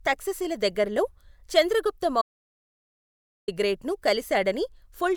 తక్షశిల దగ్గరల్లో, చంద్రగుప్త ది గ్రేట్ను కలిశాడని